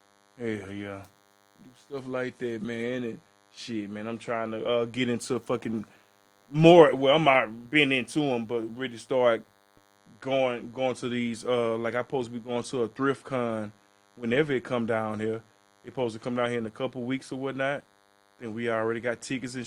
hell yeah, do stuff like that, man. And shit, man, I'm trying to uh, get into fucking more. Well, I'm not been into them, but really start going going to these. Uh, like I supposed to be going to a thrift con whenever it come down here. It supposed to come down here in a couple weeks or whatnot. I think we already got tickets and